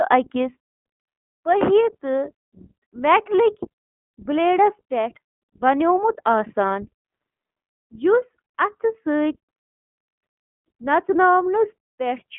brakes, wheel تہٕ tyre تہٕ